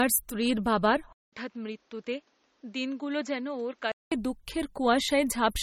স্ত্রীর বাবার হঠাৎ মৃত্যুতে দিনগুলো যেন ওর কাছে দুঃখের কুয়াশায় ঝাপসা